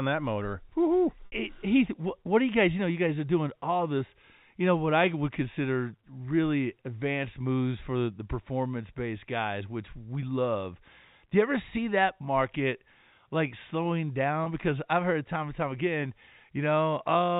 that motor. Woohoo. Heath, what do you guys, you know, you guys are doing all this, you know, what I would consider really advanced moves for the performance based guys, which we love. Do you ever see that market? like slowing down because I've heard time and time again, you know, oh